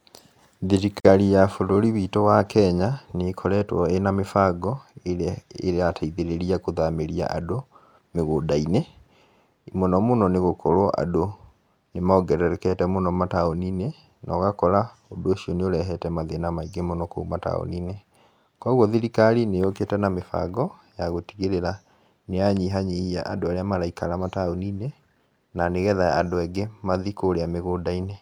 Thirikari ya bũrũri witũ wa Kenya nĩ ĩkoretwo ĩna mĩbango ĩrĩa ĩrateithĩrĩria gũthamĩria andũ mĩgũnda-inĩ. Mũno mũno nĩ gũkorwo andũ nĩ mongererekete mũno mataũni-inĩ na ũgakora ũndũ ũcio nĩ ũrehete mathĩna maingĩ mũno kũu mataũni-inĩ. Koguo thirikari nĩ yũkĩte na mĩbango ya gũtigĩrĩra nĩ yanyihanyihia andũ arĩa maraikara mataũni-inĩ na nĩgetha andũ aingĩ mathiĩ kũrĩa mĩgũnda-inĩ.